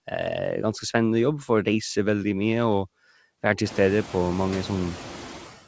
Ganske spennende jobb, får reise veldig mye og være til stede på mange sånn